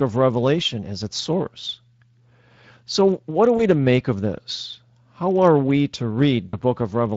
of Revelation as its source. So, what are we to make of this? How are we to read book of